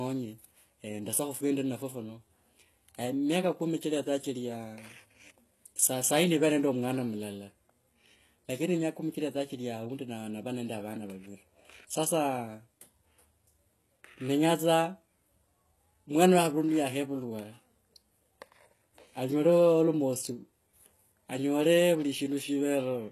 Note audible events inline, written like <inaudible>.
ming’onye eeeh ndesekho fyendi ninafwo funo, <hesitation> miaka kumi chiletsa chilya sa sahi nivere nende omwana mulala lakini miaka chiletsa chilya aundi nava, nava nende vana vaviri. Sasa, nenya tsa mwana wa khaviri niyakhevulwa anyole almost anyole vuli shindu shivereo